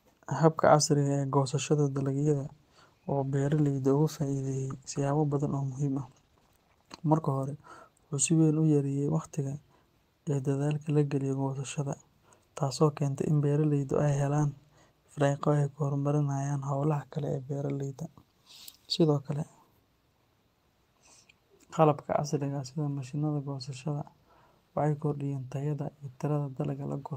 Habka casriga ah ee goosashada dalagyada wuxuu beraleyda uga faa’iideeyay siyaabo badan oo muhiim ah. Marka hore, wuxuu si weyn u yareeyay waqtiga iyo dadaalka la galiyo goosashada, taasoo keentay in beraleydu ay helaan firaaqo ay ku horumariyaan hawlaha kale ee beeraleyda. Sidoo kale, qalabka casriga ah sida mashiinnada goosashada waxay kordhiyeen tayada iyo tirada dalagga la